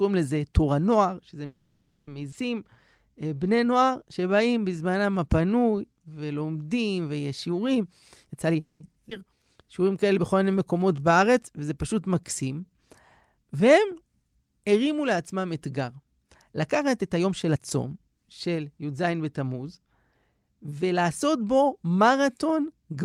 קוראים לזה תור הנוער, שזה מיזם מקסים. אה, בני נוער שבאים בזמנם הפנוי ולומדים ויש שיעורים. יצא לי שיעורים כאלה בכל מיני מקומות בארץ, וזה פשוט מקסים. והם הרימו לעצמם אתגר. לקחת את היום של הצום, של י"ז בתמוז, ולעשות בו מרתון